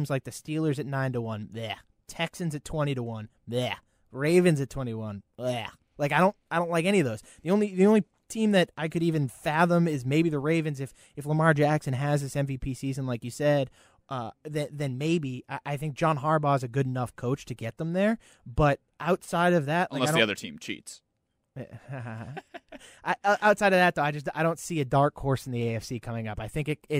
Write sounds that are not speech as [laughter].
like the Steelers at nine to one. Yeah, Texans at 20 to 1. Yeah. Ravens at 21. Yeah. Like I don't I don't like any of those. The only the only team that I could even fathom is maybe the Ravens if if Lamar Jackson has this MVP season like you said, uh, then, then maybe I, I, think John Harbaugh is a good enough coach to get them there. But outside of that, like, unless the other team cheats, [laughs] outside of that, though, I just I don't see a dark horse in the AFC coming up. I think it, it's